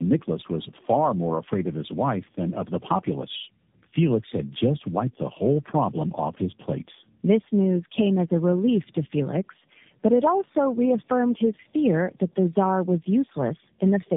Nicholas was far more afraid of his wife than of the populace. Felix had just wiped the whole problem off his plate. This news came as a relief to Felix, but it also reaffirmed his fear that the czar was useless in the